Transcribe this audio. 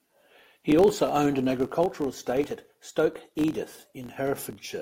He also owned an agricultural estate at Stoke Edith in Herefordshire.